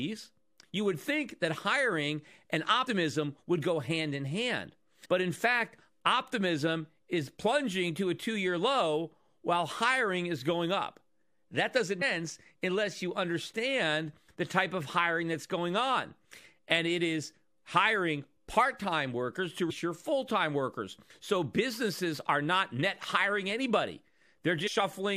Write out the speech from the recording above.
You would think that hiring and optimism would go hand in hand. But in fact, optimism is plunging to a two year low while hiring is going up. That doesn't sense unless you understand the type of hiring that's going on. And it is hiring part time workers to your full time workers. So businesses are not net hiring anybody. They're just shuffling